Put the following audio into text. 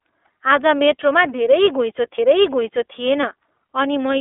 आज मेट्रोमा धेरै घुइँचो थिएन अनि मैले